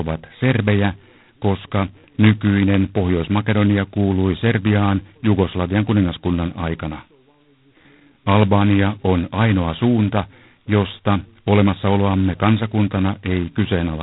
ovat serbejä, koska nykyinen Pohjois-Makedonia kuului Serbiaan Jugoslavian kuningaskunnan aikana. Albania on ainoa suunta, josta olemassaoloamme kansakuntana ei kyseenalaisteta.